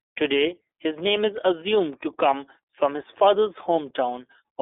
Today his name is assumed to come from his father's hometown